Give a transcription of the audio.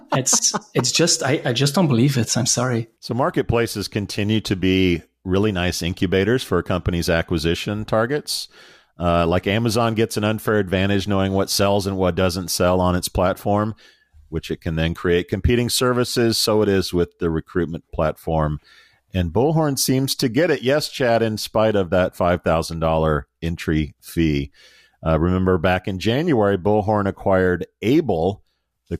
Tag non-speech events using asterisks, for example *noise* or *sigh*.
*laughs* it's it's just I, I just don't believe it. I'm sorry. So marketplaces continue to be really nice incubators for a company's acquisition targets. Uh, like Amazon gets an unfair advantage knowing what sells and what doesn't sell on its platform which it can then create competing services. So it is with the recruitment platform. And Bullhorn seems to get it. Yes, Chad, in spite of that $5,000 entry fee. Uh, remember back in January, Bullhorn acquired Able, the